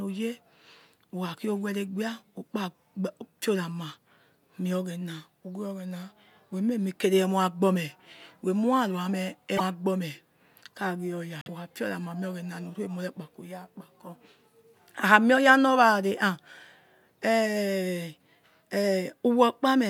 nuyeh ukhakhio owe eregbia ukpa gba fiorama mio oghena uguo oghena wememi kere emoi agbomeh we mura ruameh emoi agbomeh khagi oyaroro ukhafioramanor oghena neh uruemure kpako ura kpako akha mi oya nor vare ah eeh eeh uwokpameh